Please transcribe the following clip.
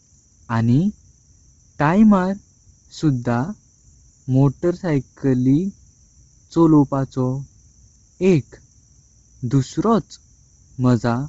आनि तिमार पावत मोटरसायकल्स चोलोपाचो एक दुसरोच मजा